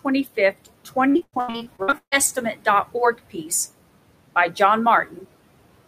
25th, 2020 Estimate.org piece by John Martin